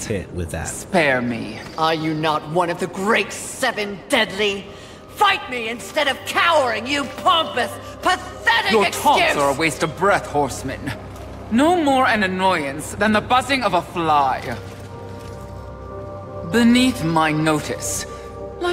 hit with that. Spare me. Are you not one of the great seven deadly? Fight me instead of cowering, you pompous, pathetic Your taunts are a waste of breath, horseman. No more an annoyance than the buzzing of a fly. Beneath my notice, like